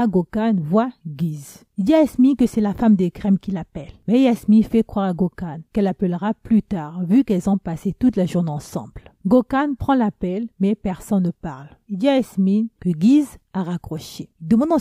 Gokan voit Guise. Il dit à que c'est la femme des crèmes qui l'appelle. Mais Yasmin fait croire à Gokan qu'elle appellera plus tard, vu qu'elles ont passé toute la journée ensemble. Gokan prend l'appel, mais personne ne parle. Il dit à Yasmine que Guise a raccroché. Il demande